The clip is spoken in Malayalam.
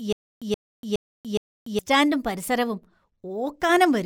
സ്റ്റാന്‍ഡും പരിസരവും, ഓക്കാനും വരും.